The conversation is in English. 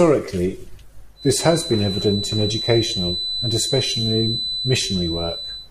Historically, this has been evident in educational and especially missionary work.